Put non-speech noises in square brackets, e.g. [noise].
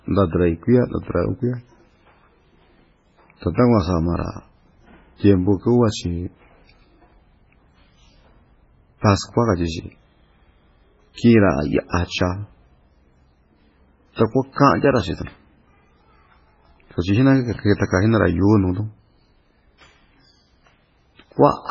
ndatu‑ra iin kuia ndatu‑ra uu kuiya ta takuan sa'a maa‑ra tyempu kɨvɨ vachi pascua katyi‑chi ki'in‑ra [unintelligible] acha ta kuaka'ndya‑ra chii‑tun sutyi xi'na‑ka ketakaa xi'na‑ra yuu nu‑tun kua'a